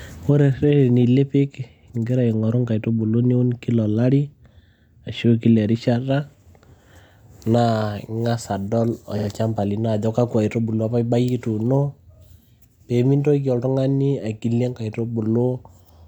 ore irreteni lipik ingira aing'oru inkaitubulu niun kila olari ashu kila erishata naa ing'as adol olchamba lino ajo kakwa aitubulu apa ibayie ituuno peemintoki oltung'ani aigilie inkaitubuu